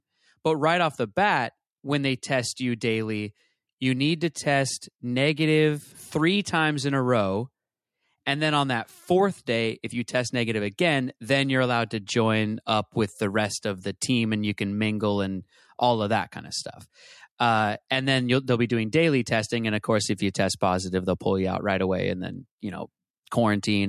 But right off the bat, when they test you daily, you need to test negative three times in a row. And then on that fourth day, if you test negative again, then you're allowed to join up with the rest of the team and you can mingle and all of that kind of stuff. Uh, and then they'll be doing daily testing. And of course, if you test positive, they'll pull you out right away and then, you know, quarantine